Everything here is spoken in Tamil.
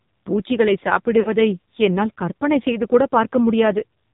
பூச்சிகளைச் சாப்பிடுவதை என்னால் கற்பனை செய்துகூட பார்க்க முடியாது